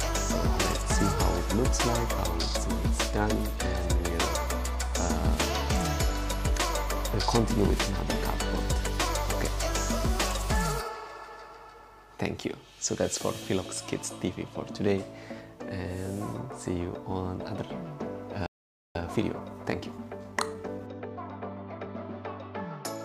so let's see how it looks like how it's done and we'll uh, uh, continue with another thank you. So that's for Philox Kids TV for today and see you on another uh, video. Thank you.